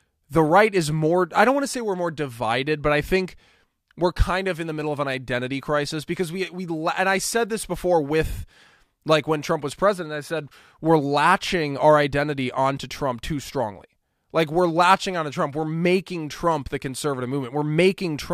the right is more, I don't want to say we're more divided, but I think we're kind of in the middle of an identity crisis because we, we, and I said this before with like when Trump was president, I said, we're latching our identity onto Trump too strongly. Like we're latching onto Trump. We're making Trump the conservative movement. We're making